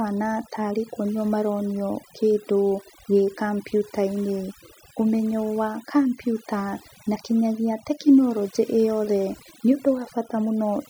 tarĩ kũonio maronio kĩndũ gĩ kambiuta-inĩ. Ũmenyo wa kambiuta na kinyagia tekinoloje ĩĩ yothe nĩ ũndũ wa bata mũno